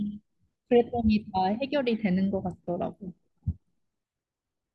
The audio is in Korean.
음, 그랬더니 다 해결이 되는 것 같더라고.